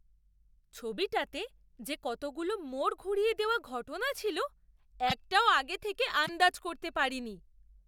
ছবিটাতে যে কতগুলো মোড় ঘুরিয়ে দেওয়া ঘটনা ছিল! একটাও আগে থেকে আন্দাজ করতে পারিনি।